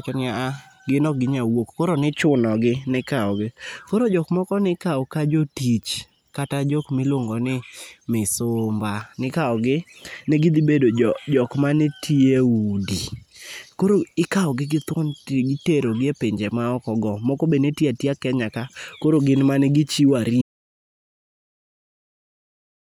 ni a a gin okginyal wuok. Koro ne ichuno gi, ne ikawo gi. Koro jok moko ne ikawo ka jotich, kata jok ma iluongo ni misumba. Ne ikawo gi, ni gidhi bedo jo jok mane tiyo e udi. Koro ikawo gi gi thuon to itero gi e pinje ma oko go. Moko be netiyo atiya Kenya ka, koro gin mane gichiwo arita Kenya